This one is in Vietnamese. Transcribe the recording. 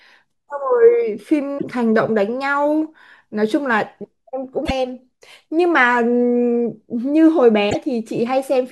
xong rồi phim hành động đánh nhau nói chung là em cũng xem nhưng mà ừm, như hồi bé ấy, thì chị hay xem